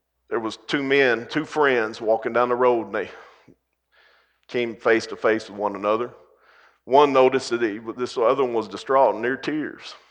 there was two men, two friends walking down the road, and they came face to face with one another. One noticed that he, this other one was distraught and near tears.